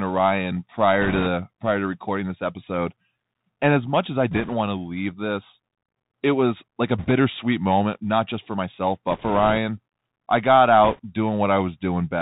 to Ryan prior to the, prior to recording this episode, and as much as I didn't want to leave this, it was like a bittersweet moment, not just for myself but for Ryan I got out doing what I was doing